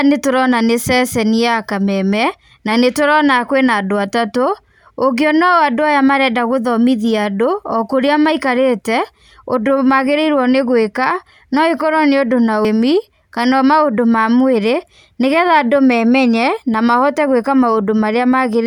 nĩ tũrona nĩ ceceni ya Kameme, na nĩ tũrona kwĩna andũ atatũ, ũngĩona ũũ andũ aya marenda gũthomithia andũ o kũrĩa maikarĩte ũndũ magĩrĩirwo nĩ gwĩka no ĩkorwo nĩ ũndũ na ũrĩmi kana maũndũ ma mwĩrĩ, nĩ getha andũ memenye, na mahote gwĩka maũndũ marĩa magĩrĩire.